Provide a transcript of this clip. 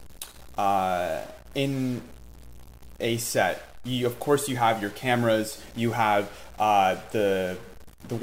uh, in a set. You, of course, you have your cameras, you have uh, the the